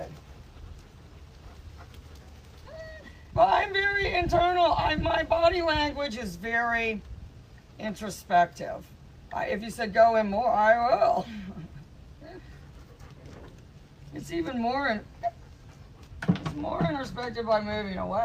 But I'm very internal. I, my body language is very introspective. I, if you said go in more, I will. it's even more in, it's more introspective by moving away.